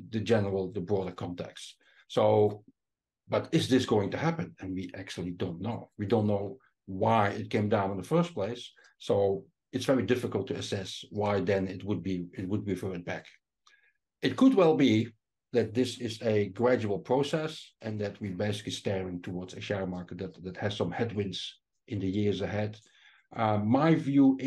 the general, the broader context. So, but is this going to happen? And we actually don't know. We don't know why it came down in the first place. So it's very difficult to assess why then it would be it would be referred back. It could well be that this is a gradual process and that we're basically staring towards a share market that, that has some headwinds in the years ahead. Uh, my view